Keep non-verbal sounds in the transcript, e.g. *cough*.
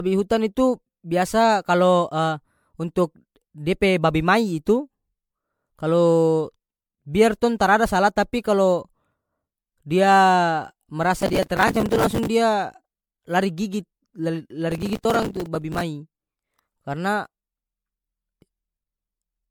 babi hutan itu biasa kalo *hesitation* untuk dia pe babi mai itu kalo biar tong tarada salah tapi kalo dia mrasa dia terancam itu langsung dia lari gigit lar- lari gigit torang tu babi mai karena